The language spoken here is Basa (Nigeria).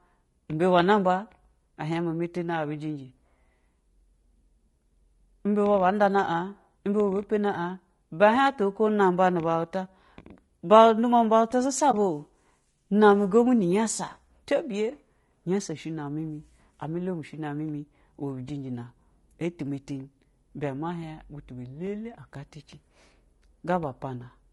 imbɛ bwɛ namba, ɛhɛin ɛ́mɛtɛni an bɛjɛjɛ imba bwe ba ndani an, imba bwe ba ndani an ibɛ hun atwa ho ta namba nu bauta zabao tabiyɛ, nyasa shine ɛmimi ami lomu shini amimi i wɛ bɛjɛjɛnɛ nɛ atu nu njɛ, mɛ han, butu bɛ lɛlɛ aka ta chi, ga ba